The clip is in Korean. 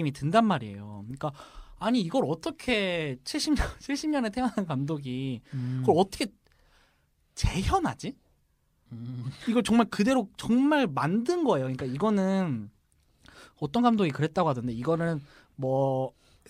든단 말이에요. 그러니까 아니 이걸 어떻게 70년 70년에 태어난 감독이 음. 그걸 어떻게 재현하지? 음. 이걸 정말 그대로 정말 만든 거예요. 그러니까 이거는 어떤 감독이 그랬다고 하던데 이거는 뭐